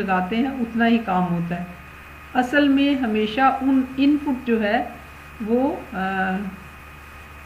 लगाते हैं उतना ही काम होता है असल में हमेशा उन इनपुट जो है वो